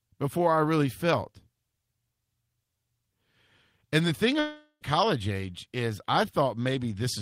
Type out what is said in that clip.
before I really felt. And the thing college age is I thought maybe this